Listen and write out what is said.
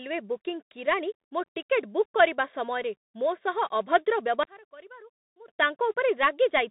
railway booking କିରାଣୀ ମୋ ticket book କରିବା ସମୟରେ ମୋ ସହ ଅଭଦ୍ର ବ୍ୟବହାର କରିବାରୁ ମୁଁ ତାଙ୍କ ଉପରେ ରାଗି